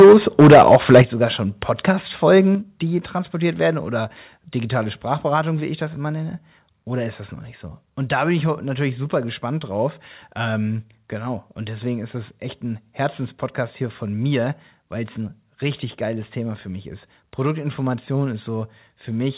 oder auch vielleicht sogar schon Podcast Folgen, die transportiert werden oder digitale Sprachberatung, wie ich das immer nenne? Oder ist das noch nicht so? Und da bin ich natürlich super gespannt drauf. Ähm, genau. Und deswegen ist das echt ein Herzenspodcast hier von mir, weil es ein richtig geiles Thema für mich ist. Produktinformation ist so für mich,